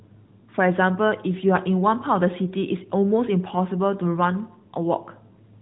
for example if you are in one part of the city it's almost impossible to run or walk